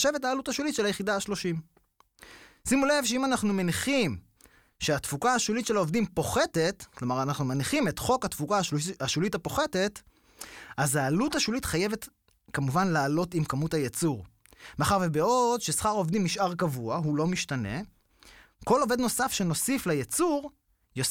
את העלות השולית של היחידה השלושים. שימו לב שאם אנחנו מניחים שהתפוקה השולית של העובדים פוחתת, כלומר אנחנו מניחים את חוק התפוקה השולית, הפוחתת, אז העלות השולית חייבת כמובן לעלות עם כמות הייצור. מאחר ובעוד ששכר עובדים נשאר קבוע, הוא לא משתנה, כל עובד נוסף שנוסיף לייצור,